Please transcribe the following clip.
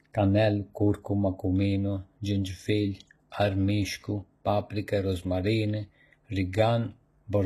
Ka shumë erëza, si piper i zi, kanellë, kurkuma, kumino, xhenxhefil, arrë myshku, paprikë, rozmarinë, origan dhe borzilok. Çdo erëz ka shijen e saj unike dhe përdoret në kuzhina të ndryshme për